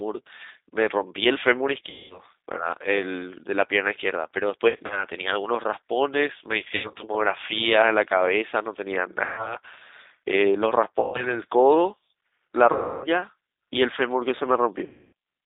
Me rompí el fémur izquierdo, ¿verdad? El de la pierna izquierda. Pero después, nada, tenía algunos raspones. Me hicieron tomografías en la cabeza, no tenía nada. eh, los raspones el codo, la rodilla y el fémur que se me rompió.